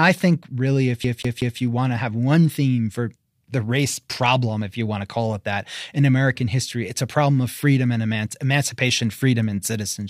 I think really if you want to have one theme for the race problem, if you want to call it that, in American history. It's a problem of freedom and emancipation, freedom and citizenship.